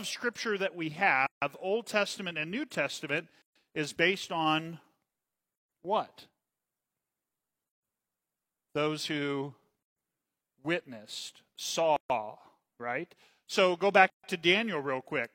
of Scripture that we have, Old Testament and New Testament, is based on what? Those who witnessed, saw, right? So go back to Daniel real quick.